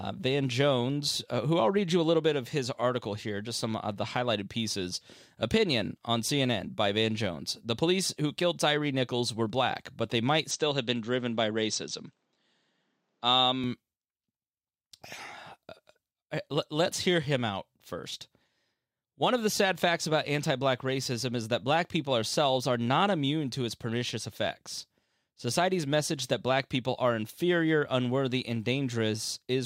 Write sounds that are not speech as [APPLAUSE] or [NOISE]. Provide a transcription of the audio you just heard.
Uh, Van Jones, uh, who I'll read you a little bit of his article here, just some of the highlighted pieces. Opinion on CNN by Van Jones. The police who killed Tyree Nichols were black, but they might still have been driven by racism. Um, [SIGHS] uh, uh, let's hear him out first. One of the sad facts about anti black racism is that black people ourselves are not immune to its pernicious effects. Society's message that black people are inferior, unworthy, and dangerous is